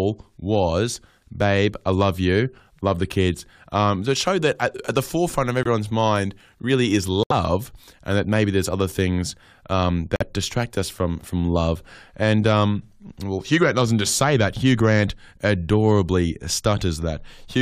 was, babe, I love you, love the kids. Um, so it showed that at, at, the forefront of everyone's mind really is love, and that maybe there's other things um, that distract us from from love. And um, well, Hugh Grant doesn't just say that. Hugh Grant adorably stutters that. Hugh